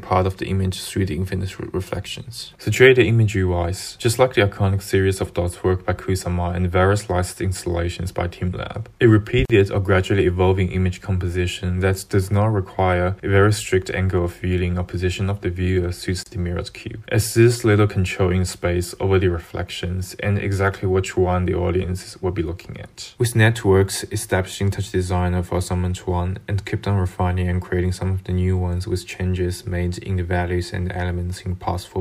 part of the image through the infinite reflections. Situate so image imagery wise, just like the iconic series of dots work by Kusama and various licensed installations by TeamLab repeated or gradually evolving image composition that does not require a very strict angle of viewing or position of the viewer suits the mirrored cube. this little control in space over the reflections and exactly which one the audience will be looking at. With networks, establishing touch designer for Simon Chuan and kept on refining and creating some of the new ones with changes made in the values and elements in past four